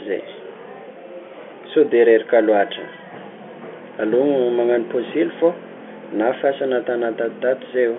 zay, sao de reraka loatra? Alô magnano pause hely fô, nafy asa nataona tatotato zay ô,